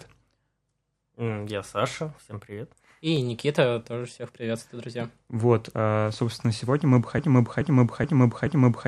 Я Саша. Всем привет. И Никита тоже всех приветствует друзья. Вот, а, собственно, сегодня мы бы хотели